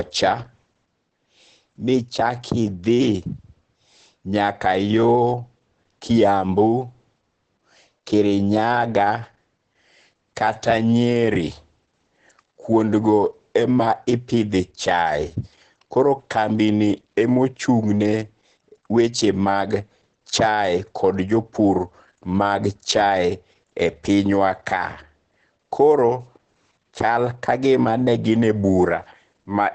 kocha, michak idhi nyaka yo Kiambu, Kirinyaga, kata Nyeri. Kuondgo ema ipidhe chae. Koro kambi ni emochung' ne weche mag chae kod jopur mag chae e piny wa ka. Koro chal ka gima ne gin e bura.